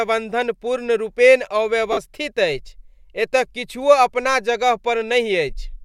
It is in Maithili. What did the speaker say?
प्रबन्धन पूर्णरूपेण अव्यवस्थित अछि। एतय किछुओ अपना जगह पर नहि अछि।